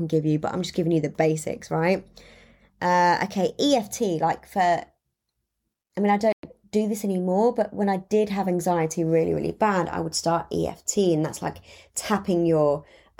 give you, but I'm just giving you the basics, right? Uh, okay, EFT, like for, I mean, I don't do this anymore, but when I did have anxiety really, really bad, I would start EFT, and that's like tapping your